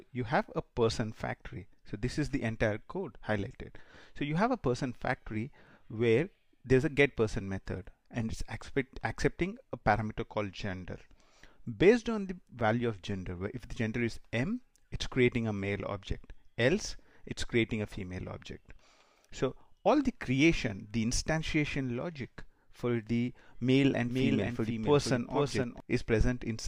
you have a person factory. So this is the entire code highlighted. So you have a person factory where there's a get person method and it's accepting a parameter called gender based on the value of gender where if the gender is M it's creating a male object else it's creating a female object so all the creation the instantiation logic for the male and female for the person object is present